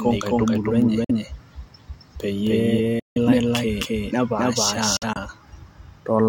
eneiko inkaitubulu eenye, peyie melo aake nepaashaa